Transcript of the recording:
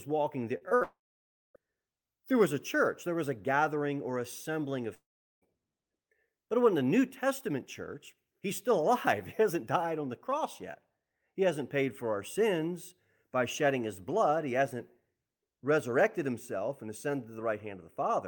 walking the earth, there was a church, there was a gathering or assembling of But when the New Testament church. He's still alive. He hasn't died on the cross yet. He hasn't paid for our sins by shedding his blood. He hasn't resurrected himself and ascended to the right hand of the Father.